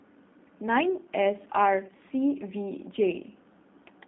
nine S R C V J